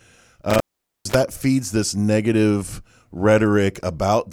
Uh, that feeds this negative rhetoric about